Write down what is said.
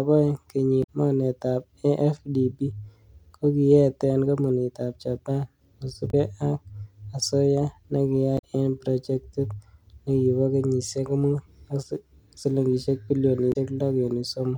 oeng kenyini, Mornetab AfDB kokiyeten kompunit Japan kosiibge am asoya nekiyai en projectit nekibo kenyisiek mut ak silingisiek bilionisiek loo kenuch somok.